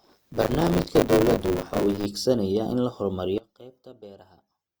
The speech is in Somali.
Barnaamijka dawladdu waxa uu higsanayaa in la horumariyo qaybta beeraha.